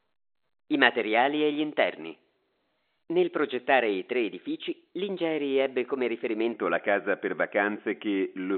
i materiali e gli interni. Nel progettare i tre edifici, Lingeri ebbe come riferimento la casa per vacanze che Le